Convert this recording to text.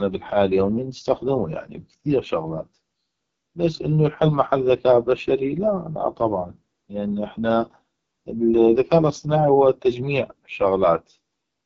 بالحياة اليومي نستخدمو بشكل كلش كبيغ بس انو يحل محل ذكاء بشري لان الذكاء الاصطناعي هو تجميع شغلات